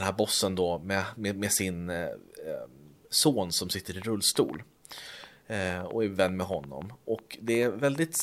här bossen då med, med, med sin eh, eh son som sitter i rullstol. Eh, och är vän med honom. Och det är väldigt så